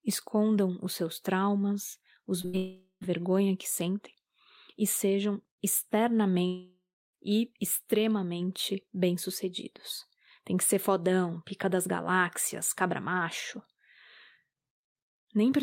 escondam os seus traumas, os medos vergonha que sentem e sejam externamente e extremamente bem-sucedidos. Tem que ser fodão, pica das galáxias, cabra macho. Nem